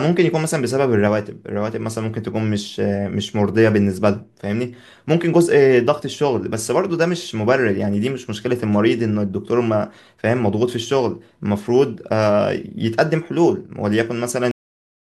يكون مثلا بسبب الرواتب الرواتب مثلا ممكن تكون مش مش مرضية بالنسبة لهم فاهمني ممكن جزء ضغط الشغل بس برضو ده مش مبرر يعني دي مش مشكلة المريض إن الدكتور ما فاهم مضغوط في الشغل المفروض آه، يتقدم حلول وليكن مثلا آم،